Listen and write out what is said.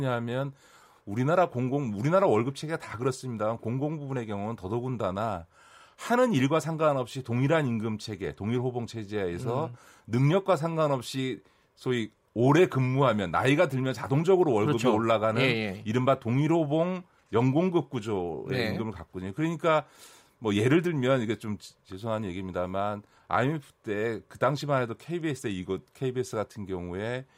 하면 우리나라 공공 우리나라 월급 체계가 다 그렇습니다. 공공 부분의 경우는 더더군다나 하는 일과 상관없이 동일한 임금 체계, 동일 호봉 체제에서 음. 능력과 상관없이 소위 오래 근무하면 나이가 들면 자동적으로 월급이 그렇죠. 올라가는 예, 예. 이른바 동일호봉 연공급 구조의 네. 임금을 갖거든요. 그러니까 뭐 예를 들면 이게 좀 죄송한 얘기입니다만 IMF 때 그 당시만 해도 KBS에 이거 KBS 같은 경우에